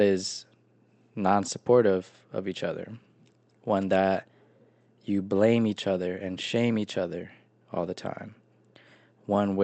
is non supportive of each other, one that you blame each other and shame each other all the time, one